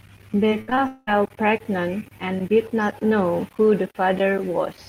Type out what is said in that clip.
Becca fell pregnant and did not know who the father was.